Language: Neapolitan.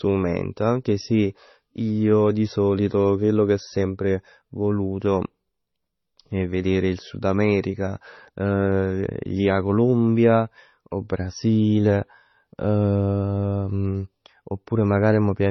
mument. Anche se io di solito quello ho sempre voluto è vedere il Sud America, vogl ji 'a Colombia, 'o Brasile. Oppure magari m'